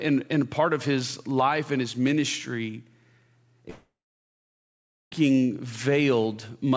in, in part of his life and his ministry, speaking veiled